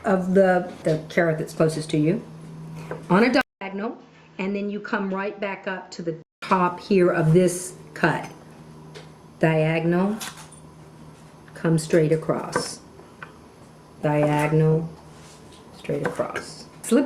of the, the carrot that's closest to you. On a diagonal, and then you come right back up to the top here of this cut. Diagonal, come straight across. Diagonal, straight across. So look